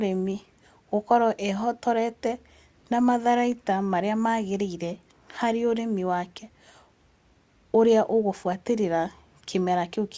mũrĩmi gũkorwo ehotorete na matharaita marĩa maagĩrĩire harĩ ũrĩmi wake ũrĩa ũgũbuatĩrĩra kĩmera kĩu